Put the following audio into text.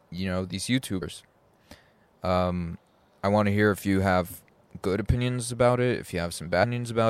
you know these YouTubers. Um, I want to hear if you have good opinions about it, if you have some bad opinions about